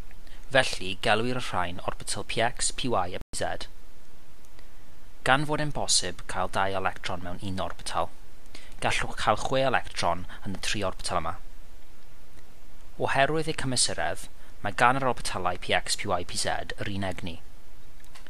Felly, gelwyr y rhain orbital PX, PY a PZ. Gan fod yn bosib cael dau electron mewn un orbital, gallwch cael 6 electron yn y tri orbital yma. Oherwydd eu cymesuredd, mae gan yr orbitalau px, py, pz yr un egni.